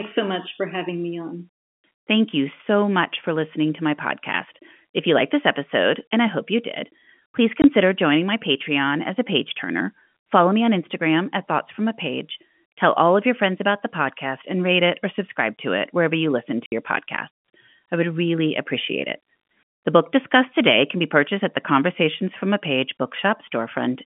Thanks so much for having me on. Thank you so much for listening to my podcast. If you like this episode, and I hope you did, please consider joining my Patreon as a page turner. Follow me on Instagram at Thoughts from a Page. Tell all of your friends about the podcast and rate it or subscribe to it wherever you listen to your podcasts. I would really appreciate it. The book discussed today can be purchased at the Conversations from a Page bookshop storefront,